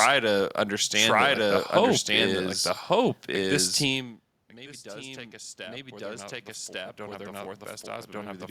try to understand that, like, the hope is, like, this team maybe does take a step where they're not the four, don't have the fourth best odds, but maybe they do